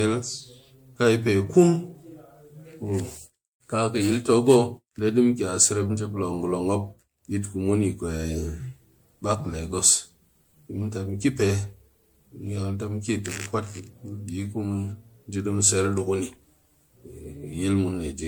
yil pe kun ka kɨ yil togo nde di mu ki serep njep loo ngolon mop bit ku mun yi kwe yil lagos di mu ta mɨ ki pe yakal mu ta mu ki te mu kwat mbi ku mu ser di kuni ki yil nigeria